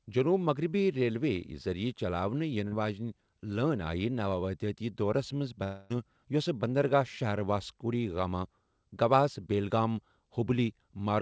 جنوب مغربی ریلوے یہِ ذٔریعہٕ چلاوٕنہٕ یِنہٕ واجیٚنہِ لٲن آیہ نوآبادیٲتی دورَس منز بناونہٕ یوٚسہٕ بندرگاہ شَہر واسکو ڈی گاما، گوہس بیلگامَ ، ہُبلی،